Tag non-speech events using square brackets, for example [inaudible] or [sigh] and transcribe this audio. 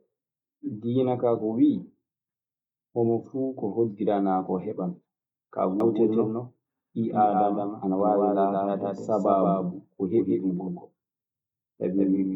[hesitation] diina kaa ko wii, homo fuu ko hoddiranaa heɓan ɗun. Kaa, gootel non. Bii aadama ana waawi laataade sabaabu ko heɓi ɗun koo. Sabi